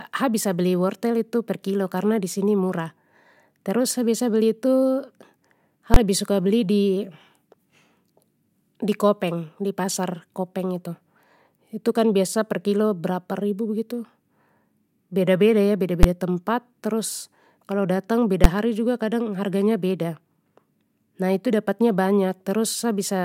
ha bisa beli wortel tu per kilo karna disini murah, terus sa biasa beli tu ha lebih suka beli di, di kopeng di pasar kopeng itu, itu kan biasa per kilo berapa ribu begitu, beda beda eh beda beda tempat terus, kalo datang beda hari juga kadang harganya beda. Nah itu dapatnya banyak trus sa bisa